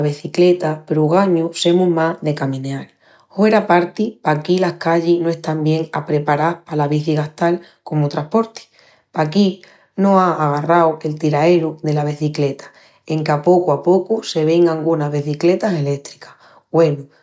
becicleta peru ogañu semus más de camineal. Hueraparti paquí las callis no están bien apreparás pala bici gastal comu trasporti. Paquí no á agarrau el tiraeru dela becicleta enque a pocu a pocu se vein angunas becicletas elétricas. Güenu,